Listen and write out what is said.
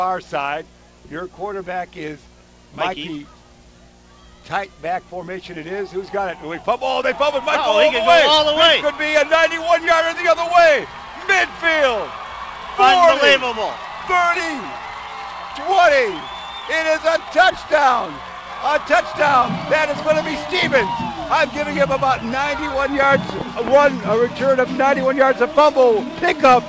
far side. Your quarterback is Mikey. Mikey. Tight back formation it is. Who's got it? We They fumbled oh, all, he can the way. Go all the way. This could be a 91 yarder the other way. Midfield. 40, Unbelievable. 30, 20. It is a touchdown a touchdown. That is going to be Stephens. I'm giving him about 91 yards, one a return of 91 yards, a fumble pickup.